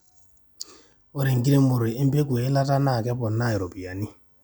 ore enkiremore empeku eilata naa kepona iropiani